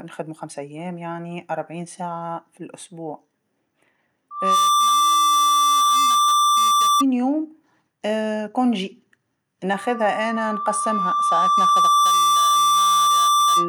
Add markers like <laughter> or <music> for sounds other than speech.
نخدمو خمس ايام يعني أربعين ساعه في الأسبوع، <hesitation> في العام <hesitation> عنا الحق في تلاثين يوم <hesitation> إجازه، ناخذها أنا نقسمها، ساعات ناخذ قبل <hesitation> نهار قبل